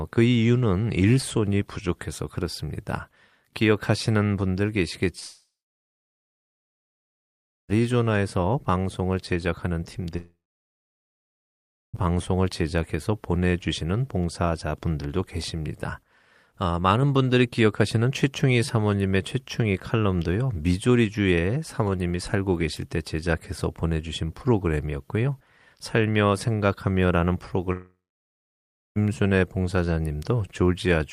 그 이유는 일손이 부족해서 그렇습니다. 기억하시는 분들 계시겠지만 아리조나에서 방송을 제작하는 팀들이 방송을 제작해서 보내주시는 봉사자분들도 계십니다. 아, 많은 분들이 기억하시는 최충희 사모님의 최충희 칼럼도요, 미조리주에 사모님이 살고 계실 때 제작해서 보내주신 프로그램이었고요. 살며 생각하며라는 프로그램 김순애 봉사자님도 조지아주에서